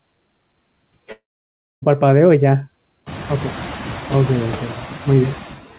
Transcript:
Sí, parpadeo y ya. Ok, ok, ok, ok. Muy bien.